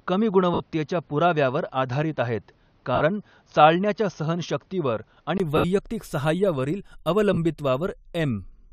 कमी गुणवत्तेच्या पुराव्यावर आधारित आहेत कारण चालण्याच्या सहनशक्तीवर आणि वैयक्तिक सहाय्यावरील अवलंबित्वावर एम.